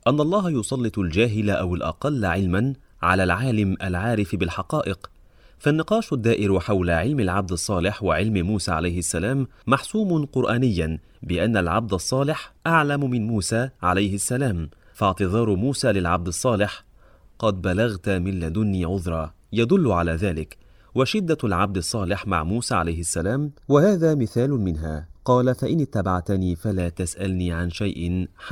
أن الله يسلط الجاهل أو الأقل علما على العالم العارف بالحقائق فالنقاش الدائر حول علم العبد الصالح وعلم موسى عليه السلام محسوم قرانيا بان العبد الصالح اعلم من موسى عليه السلام فاعتذار موسى للعبد الصالح قد بلغت من لدني عذرا يدل على ذلك وشده العبد الصالح مع موسى عليه السلام وهذا مثال منها قال فان اتبعتني فلا تسالني عن شيء